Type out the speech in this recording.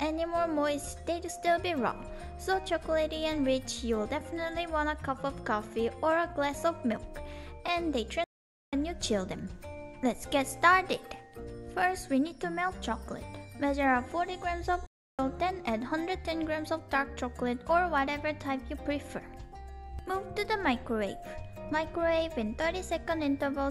any more moist, they'd still be raw. So chocolatey and rich, you'll definitely want a cup of coffee or a glass of milk. And they transform when you chill them. Let's get started. First, we need to melt chocolate. Measure out 40 grams of oil, then add 110 grams of dark chocolate or whatever type you prefer. Move to the microwave. Microwave in 30 second intervals